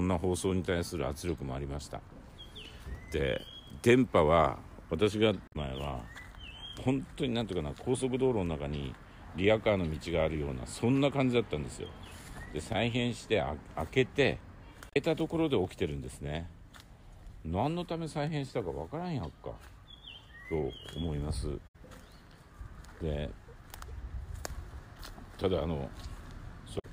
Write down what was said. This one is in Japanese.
んな放送に対する圧力もありました。で、電波は私が前は本当になんていうかな高速道路の中にリアカーの道があるようなそんな感じだったんですよで再編して開けてけたところで起きてるんですね何のため再編したか分からんやっかと思いますでただあのそ